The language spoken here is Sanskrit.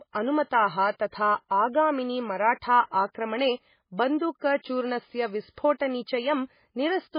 अनुमताः तथा आगामिनि मराठा आक्रमणे बन्दुकचूर्णस्य विस्फोटनिचयं निरस्तुं